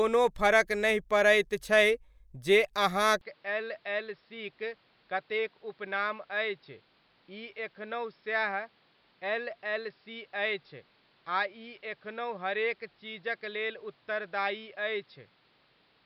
कोनो फरक नहि पड़ैत छै जे अहाँक एल.एल.सी.'क कतेक उपनाम अछि, ई एखनहु सएह एल.एल.सी.अछि आ ई एखनहु हरेक चीजक लेल उत्तरदायी अछि।